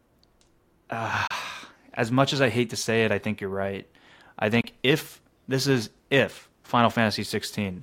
uh, as much as I hate to say it, I think you're right. I think if this is if Final Fantasy 16